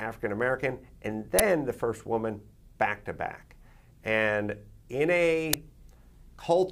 African American and then the first woman back to back. And in a culture